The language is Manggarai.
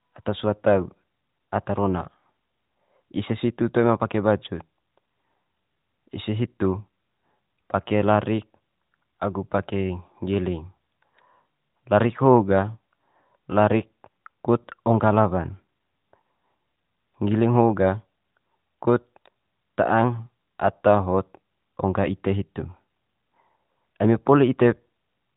ata sua tau ata rona, ise situ toe ma pake baju'd, ise situ pake larik agu pake nggiling. Larik ho ga larik kut ongga lawan, nggiling ho ga kut ta'ang ata hot ongga ite hitu. Eme poli ite